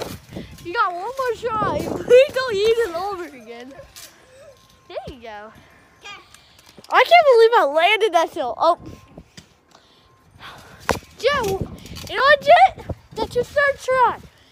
about landing that hill. Oh. Joe, you know what, Jet? That's your third try.